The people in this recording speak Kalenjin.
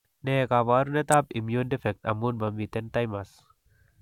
Ne kaabarunetap Immune defect amun mamiten of thymus?